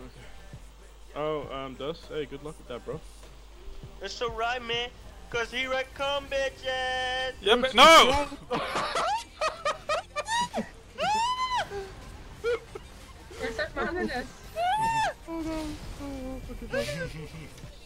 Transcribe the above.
Oh, um, Das, hey, good luck with that, bro. It's alright, man, cause here I come, bitches! Yeah, but no! Where's that man in this? Oh no, oh, oh fucking